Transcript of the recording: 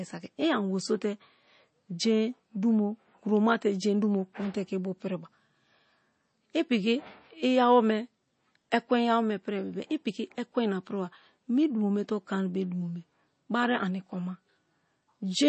saki i ani weriso te gein dumo kromate jein dumo konte ke ibu piriba i piki iya wome ekwen iyawome prim bebe-e i piki ekwenina priba mi-dumo me te o koin be dumo me bari ani kon ma jein